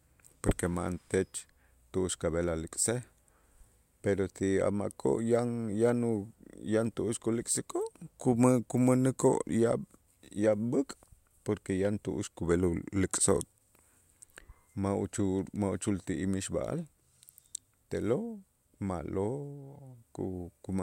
porque ma'an tech tu'ux kab'el a lik'sej, pero si a' makoo' yan yanu yan tu'ux kulik'sikoo' kumä-kumänäkoo' yaab' yaab' b'äk', porque yan tu'ux kub'el ulik'soj ma' uchul ma' uchul ti'ij mixb'a'al te'lo' ma'lo' ku-